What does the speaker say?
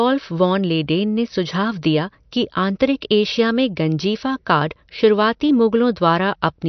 Rudolf von Leyden ने सुझाव दिया कि आंतरिक एशिया में गंजीफ़ा कार्ड शुरुआती मुग़लों द्वारा अपनी